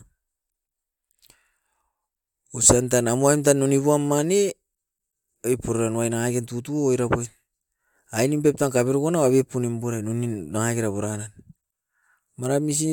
osian tan awain tan onikuam mani oi puran nuan nangaken tutou oira oi. Ainim pep tan kaberu wan na a bepu nimpuran oamin nangakera puran na. Mana misin